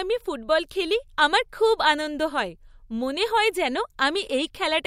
আমি ফুটবল খেলি, আমার খুব আনন্দ হয়। মনে হয় যেন আমি এই খেলাটা